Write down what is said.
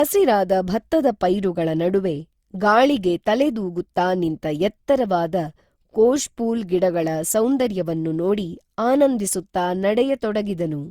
ಹಸಿರಾದ ಭತ್ತದ ಪೈರುಗಳ ನಡುವೆ ಗಾಳಿಗೆ ತಲೆ ದೂಗುತ್ತಾ ನಿಂತ ಎತ್ತರವಾದ ಕೋಷ್ಪೂಲ್ ಗಿಡಗಳ ಸೌಂದರ್ಯವನ್ನು ನೋಡಿ ಆನಂದಿಸುತ್ತಾ ನಡೆಯತೊಡಗಿದನು